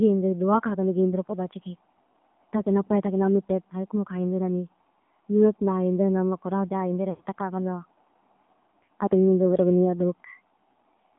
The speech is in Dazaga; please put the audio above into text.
jeyindire waka ginna jeyindire te ginna kota ginna tinta ru kuũ hayindira ni dûza tinda hayindire ni amma kura daha hayindire ta ginna